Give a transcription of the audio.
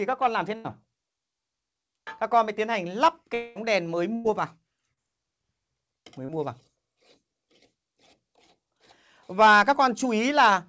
các con làm thế nào các con mới tiến hành lắp cái đèn mới mua vào mới mua vào và các con chú ý là